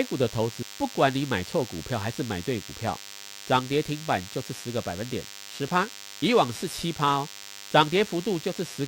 股的投资，不管你买错股票还是买对股票，涨跌停板就是十个百分点，十趴。以往是七趴，哦，涨跌幅度就是十